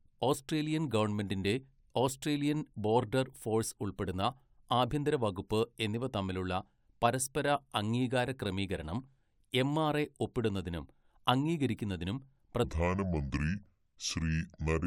Australian ഗവൺമെന്റിന്റെ Australian Border Force ഉൾപ്പെടുന്ന ആഭ്യന്തര വകുപ്പ് എന്നിവ തമ്മിലുള്ള പരസ്പര അംഗീകാര ക്രമീകരണം എംആർഎ ഒപ്പിടുന്നതിനും അംഗീകരിക്കുന്നതിനും പ്രധാനമന്ത്രി ശ്രീ